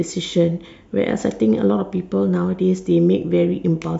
decision where else I think a lot of people nowadays they make very impulse